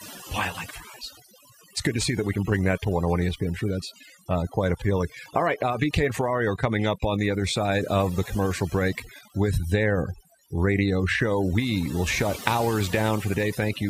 Boy, I like fries. It's good to see that we can bring that to 101 ESPN. I'm sure that's uh, quite appealing. All right, uh, BK and Ferrari are coming up on the other side of the commercial break with their radio show. We will shut hours down for the day. Thank you